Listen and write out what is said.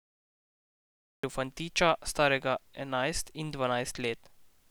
fantiča, starega enajst ali dvanajst let.